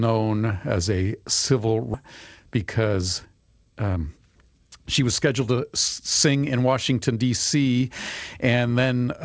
known as a civil rights because um, she was scheduled to sing in Washington, D.C., and then